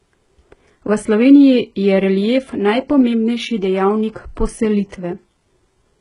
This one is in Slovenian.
V Sloveniji je relief najpomembnejši dejavnik poselitve.